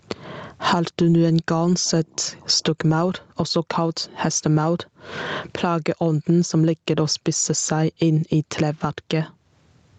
Har du noen gang sett stokkmaur, også kalt hestemaur, plageånden som liker å spise seg inn i treverket?